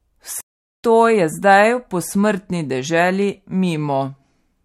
Vse to je zdaj v posmrtni deželi mimo.